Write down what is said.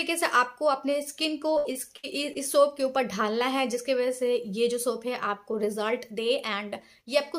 तरीके से आपको अपने स्किन को इसकी इस सोप के ऊपर ढालना है जिसके वजह से ये जो सोप है आपको रिजल्ट दे एंड ये आपको